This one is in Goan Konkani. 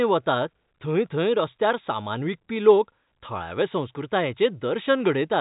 वतात थंय थंय रस्त्यार सामान विकपी लोक थळाव्या संस्कृतायेचें दर्शन घडयतात.